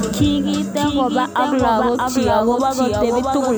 Kikieten koba ak lagok chik akot